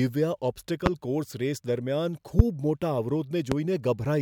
Divya obstacle course race દરમિયાન ખૂબ મોટા અવરોધને જોઈને ગભરાઈ